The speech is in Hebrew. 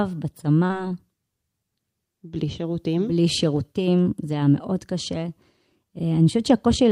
בצמא. בלי שירותים. בלי שירותים, זה היה מאוד קשה. אה, אני חושבת שהקושי